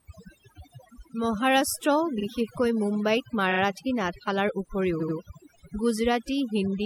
মহাৰাষ্ট্ৰ, বিশেষকৈ মুম্বাইত মাৰাঠী নাটশালাৰ উপৰিও গুজৰাটী, হিন্দী